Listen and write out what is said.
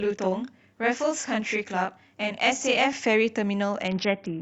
Jelutong Raffles Country Club and S A F Ferry Terminal And Jetty